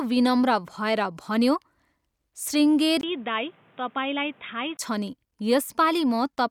विनम्र भएर भन्यो, श्रीङ्गेरी दाइ, तपाईँलाई थाहै छ नि, यसपालि म